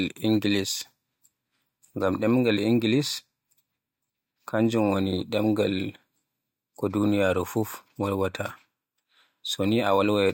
Inngilis, ngam demgal Inngilis kanjum woni demgal ko duniyaaru fuf wolwaata. So ni a nana